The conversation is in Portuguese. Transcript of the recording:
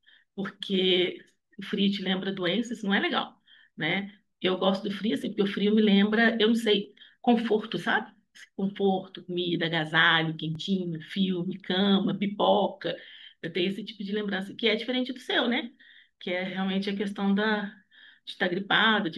porque o frio te lembra doença, isso não é legal, né? Eu gosto do frio, assim, porque o frio me lembra, eu não sei, conforto, sabe? Assim, Conforto, comida, agasalho, quentinho, filme, cama, pipoca. Eu tenho esse tipo de lembrança, que é diferente do seu, né? Que é realmente a questão da, de estar gripada, de